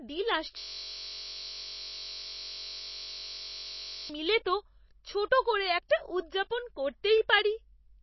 Deal আসছে মিলে তো ছোট করে একটা উদযাপন করতেই পারি!